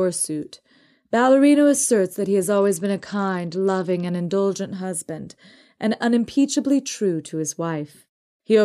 suit, Ballerino asserts that he has always been a kind, loving, and indulgent husband, and unimpeachably true to his wife. He